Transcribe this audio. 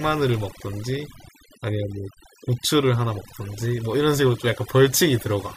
생마늘을 먹던지 아니면 뭐 고추를 하나 먹던지 뭐 이런 식으로 좀 약간 벌칙이 들어가.